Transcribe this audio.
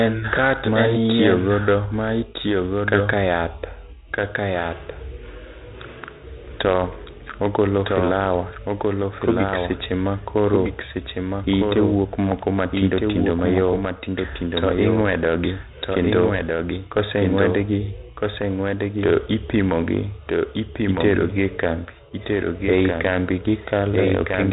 Cat en yien ma itiyo godo kaka yath to ogolo filawa. Kogik seche ma koro ite wuok moko matindotindo mayom to ing'wedo gi kendo koseng'wedgi to ipimo gi itero gi e kambi ei kambi